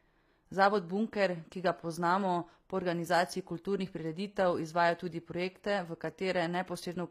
Zavod Bunker, ki ga poznamo po organizaciji kulturnih prireditev, izvaja tudi projekte, v katere neposredno